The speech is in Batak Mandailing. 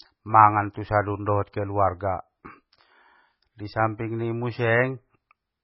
mangan tu sadun dot keluarga. Disampingni museng,